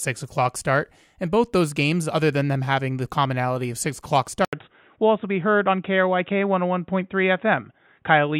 6 o'clock start. And both those games, other than them having the commonality of 6 o'clock starts, will also be heard on KRYK 101.3 FM. Kyle